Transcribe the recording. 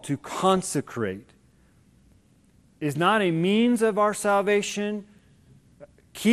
to consecrate is not a means of our salvation,